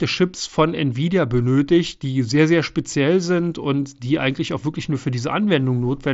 Chips von Nvidia benötigt, die sehr, sehr speziell sind und die eigentlich auch wirklich nur für diese Anwendung notwendig